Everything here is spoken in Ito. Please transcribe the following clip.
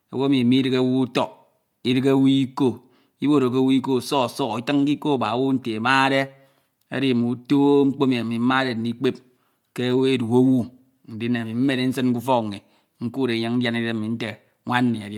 Ọwu emi midighe owu utọk, idighe owu ikọ, iboroke owu iko ọsọ ọsọ itinke iko ma owu nke emade. Ech mme nto emi ami mmade nchikpep ke edu owu ndin ami mmen e nsin ke ufók inih nkuued e enyin̄ ndiana idem mi nte nwam nni edi